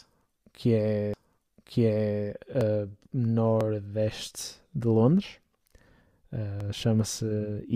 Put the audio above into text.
que é ah, nordeste de Londres. Ah, Chama-se